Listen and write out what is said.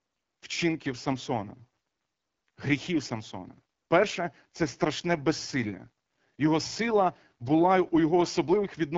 вчинків Самсона, гріхів Самсона. Перше це страшне безсилля. Його сила була у його особливих